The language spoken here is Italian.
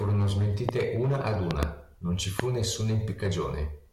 furono smentite una ad una: non ci fu nessuna impiccagione.